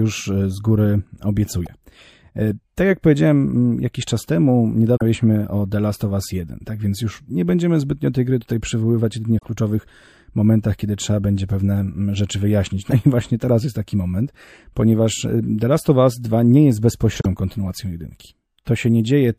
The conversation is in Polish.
już e, z góry obiecuję. E, tak jak powiedziałem jakiś czas temu, niedawno rozmawialiśmy o The Last of Us 1, tak więc już nie będziemy zbytnio tej gry tutaj przywoływać jedynie w takich kluczowych momentach, kiedy trzeba będzie pewne rzeczy wyjaśnić. No i właśnie teraz jest taki moment, ponieważ e, The Last of Us 2 nie jest bezpośrednią kontynuacją jedynki. To się nie dzieje